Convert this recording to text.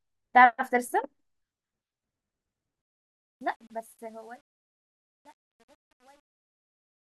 تعرف ترسم لا بس هو لا بس الرسم هوايتي يعني انا بحبه